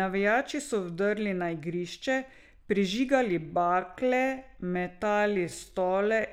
Navijači so vdrli na igrišče, prižigali bakle, metali stole